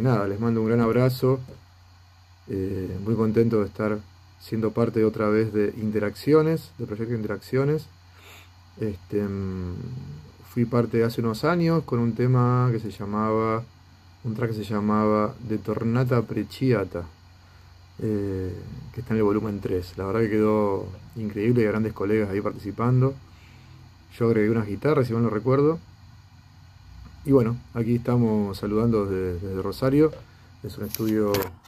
nada, les mando un gran abrazo. Eh, muy contento de estar siendo parte otra vez de Interacciones, de Proyecto Interacciones. Este, mm, fui parte hace unos años con un tema que se llamaba, un track que se llamaba De Tornata Preciata eh, que está en el volumen 3. La verdad que quedó increíble hay grandes colegas ahí participando. Yo agregué unas guitarras, si mal no recuerdo. Y bueno, aquí estamos saludando desde, Rosario. Es un estudio